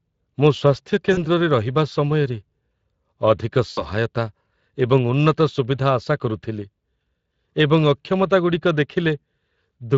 ମୁଁ ସ୍ୱାସ୍ଥ୍ୟ କେନ୍ଦ୍ରରେ ରହିବା ସମୟରେ ଅଧିକ ସହାୟତା ଏବଂ ଉନ୍ନତ ସୁବିଧା ଆଶା କରୁଥିଲି, ଏବଂ ଅକ୍ଷମତାଗୁଡ଼ିକ ଦେଖିଲେ